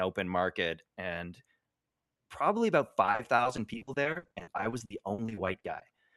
open market and probably about 5,000 people there and I was the only white guy.